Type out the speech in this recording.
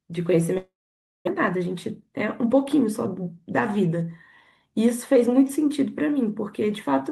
de conhecimento, nada, a gente é um pouquinho só do- da vida. E isso fez muito sentido para mim, porque de fato